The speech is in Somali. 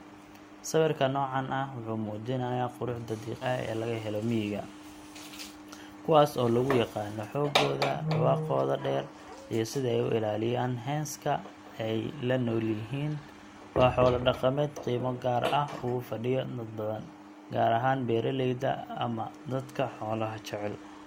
Sawirka noocan ah wuxuu muujinayaa quruxda diiqyada ah ee laga helo miyiga, kuwaas oo lagu yaqaanno xooggooda, dhawaaqooda dheer, iyo sida ay u ilaaliyaan hens-ka ay la nool yihiin. Waa xoolo dhaqameed qiimo gaar ah ugu fadhiya dad badan, gaar ahaan beeraleyda ama dadka xoolaha jecel.